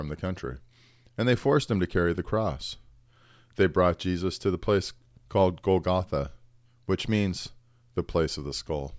the country and they forced him to carry the cross. They brought Jesus to the place called Golgotha, which means the place of the skull.